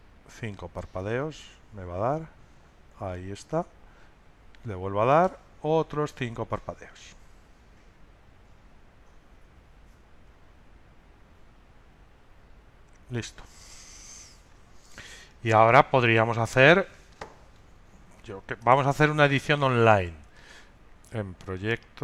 5 parpadeos me va a dar. Ahí está. Le vuelvo a dar otros cinco parpadeos. Listo. Y ahora podríamos hacer... Yo, vamos a hacer una edición online. En proyecto,